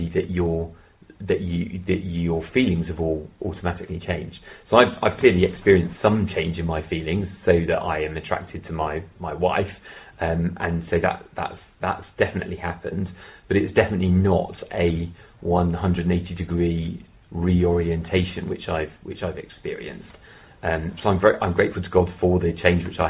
that your that you that your feelings have all automatically changed. So I've I've clearly experienced some change in my feelings, so that I am attracted to my my wife, um, and so that that's that's definitely happened. But it's definitely not a 180 degree reorientation which I've which I've experienced. Um, so I'm very I'm grateful to God for the change which I